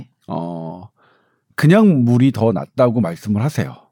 어 그냥 물이 더 낫다고 말씀을 하세요.